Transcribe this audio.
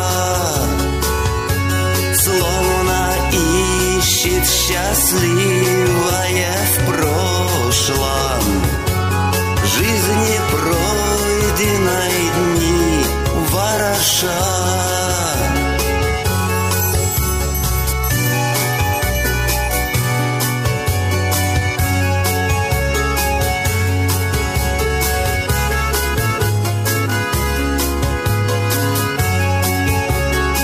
Словно ищет счастливое в прошлом Жизни пройденной